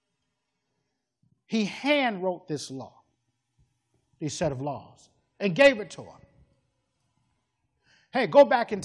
He hand wrote this law, these set of laws, and gave it to him. Hey, go back and